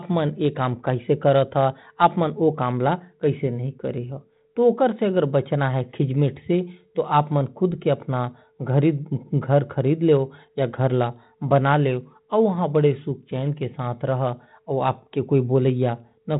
ओकर से बचना है तो अपन घर बहुत